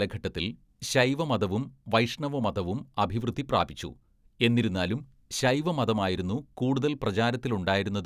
കാലഘട്ടത്തിൽ ശൈവമതവും വൈഷ്ണവമതവും അഭിവൃദ്ധി പ്രാപിച്ചു, എന്നിരുന്നാലും ശൈവമതമായിരുന്നു കൂടുതൽ പ്രചാരത്തിലുണ്ടായിരുന്നത്